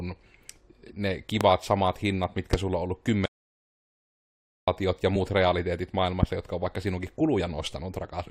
kuin ne kivat samat hinnat, mitkä sulla on ollut kymmenen inflaatiot ja muut realiteetit maailmassa, jotka on vaikka sinunkin kuluja nostanut, rakas